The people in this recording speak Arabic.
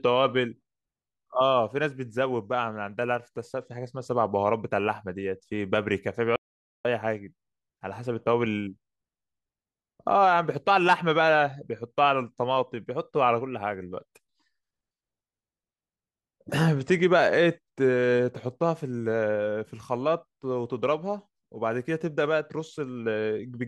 توابل اه في ناس بتزود بقى من عندها اللي عارف انت الس- في حاجه اسمها سبع بهارات بتاع اللحمه ديت في بابريكا في بيقعدوا اي حاجه على حسب التوابل اه يعني بيحطوها على اللحمه بقى بيحطوها على الطماطم بيحطوا على كل حاجه دلوقتي بتيجي بقى ايه ت- تحطها في ال- في الخلاط وتضربها وبعد كده تبدا بقى ترص ال... بتجيب